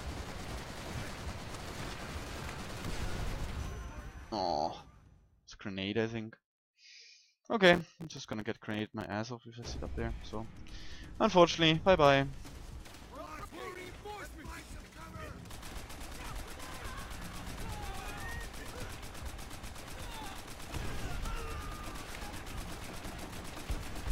Oh, it's a grenade, I think. Okay, I'm just gonna get grenade my ass off if I sit up there, so. Unfortunately, bye bye.